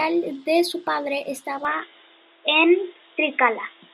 de su padre estaba en Trikala.